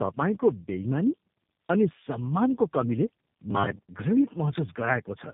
तपाईँको बेइमानी अनि सम्मानको कमीले मलाई घृणित महसुस गराएको छ।